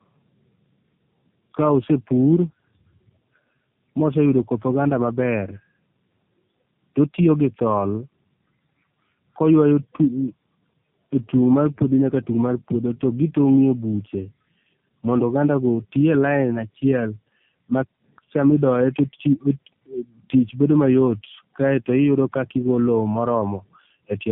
ka osepur ma oseyudo koth oganda maber to otiyo gi thol koywayo tu, tung mar puodho nyaka tung mar puodho to ,togitongie buche mondo oganda go e otii e lain achiel ma sama idoye to oti tich bedo mayot kaito iyudo kaka igo lowo moromo e tie